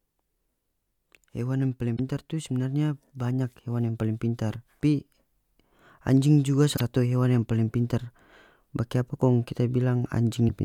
Hewan yang paling pintar tu sebenarnya tu banyak hewan yang paling pintar tapi anjing juga salah satu hewan yang paling pintar bakiapa kong kita bilang anjing